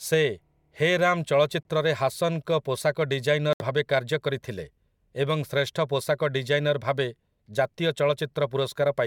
ସେ 'ହେ ରାମ୍' ଚଳଚ୍ଚିତ୍ରରେ ହାସନ୍‌ଙ୍କ ପୋଷାକ ଡିଜାଇନର୍‌ ଭାବେ କାର୍ଯ୍ୟ କରିଥିଲେ ଏବଂ ଶ୍ରେଷ୍ଠ ପୋଷାକ ଡିଜାଇନର୍‌ ଭାବେ ଜାତୀୟ ଚଳଚ୍ଚିତ୍ର ପୁରସ୍କାର